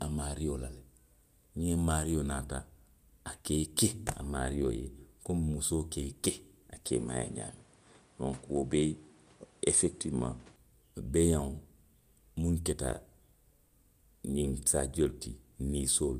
a maario la le. Niŋ a maario naata, a ka i ke a maario ye le, komiŋ musoo ka i ke keemaa ye ňaamiŋ. Bow, wo be efekitifomaŋ. beeyaŋo muŋ keta, ňiŋ saajio ti. ninsoolu,